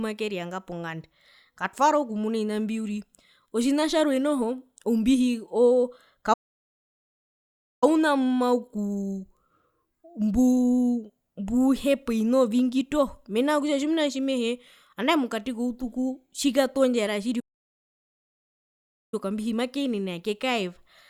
mavi ryanga ponganda. tjarwe oumbihi kauhepa ovina ovingi, tji wato ndjara mau yenene oku kaeva,